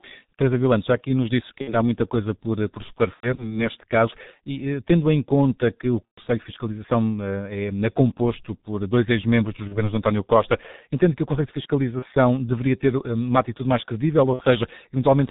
Teresa Violante, já aqui nos disse que há muita coisa por, eh, por esclarecer neste caso, e uh, tendo em conta que o Conselho de Fiscalização é, é composto por dois ex-membros dos governos de António Costa, entende que o Conselho de Fiscalização deveria ter uma atitude mais credível, ou seja, eventualmente